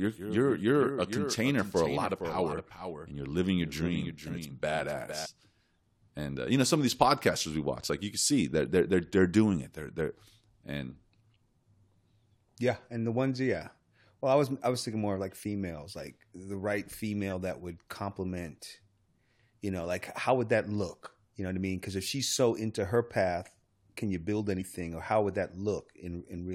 you're you're you're you're a container for a lot of power and you're living your dream and it's badass and uh, you know some of these podcasters we watch like you can see they're they're they're, they're doing it they're they're and yeah and the ones yeah well, I was I was thinking more of like females, like the right female that would complement, you know, like how would that look? You know what I mean? Because if she's so into her path, can you build anything, or how would that look in in real